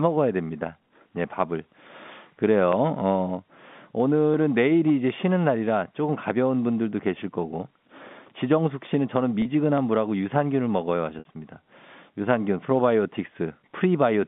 먹어야 됩니다. 예, 밥을. 그래요. 어. 오늘은 내일이 이제 쉬는 날이라 조금 가벼운 분들도 계실 거고 지정숙 씨는 저는 미지근한 물하고 유산균을 먹어요 하셨습니다. 유산균, 프로바이오틱스, 프리바이오틱스